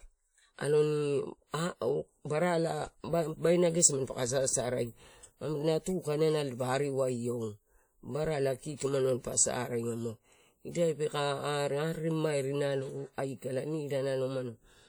aloni barra babaina gesi mampaka sasa dipa saraia, ida peka arimamairi aloni nida